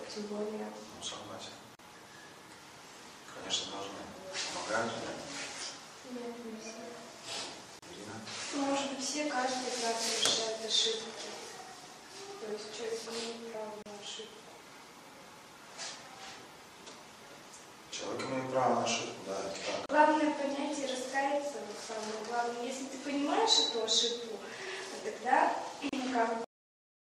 тем более. Ну, согласен. Конечно, должны. помогать. Нет, не все. Ирина? Ну, может быть, все, каждый из нас совершает ошибки. То есть человек имеет право на ошибку. Человек имеет право на ошибку, да, это так. Главное понять и раскаяться, вот самое главное. Если ты понимаешь эту ошибку, тогда как